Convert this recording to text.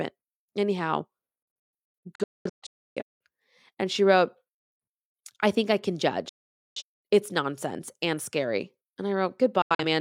Anyhow, good luck to you. And she wrote, I think I can judge. It's nonsense and scary. And I wrote, Goodbye, Amanda.